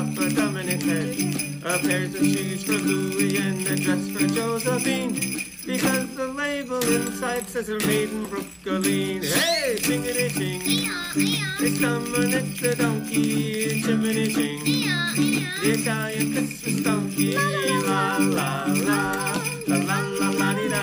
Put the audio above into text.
of Dominic's head. A pair of shoes for Louis and a dress for Josephine. Because the label inside says her maiden Brookaline. Hey, jingle, ching. It's Dominic the donkey, chimney ching. The Italian Christmas donkey. La la la. La la la la di da